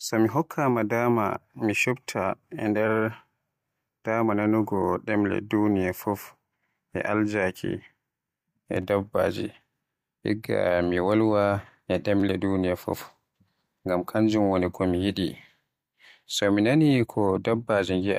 So mi hokkama dama mi chubta e nder dama nanugo ɗemle duniyaa fu e aljaaki e dabbaje, igga mi wolwe e ɗemle duniyaa fuf. ngam kanjum woni ko mi yiɗi. so mi naani ko dabbiji